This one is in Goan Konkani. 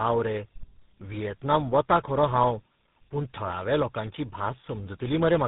राव रे, व्हिएतनाम वतां खरों हांव, पूण थळाव्या लोकांची भास समजतली मरे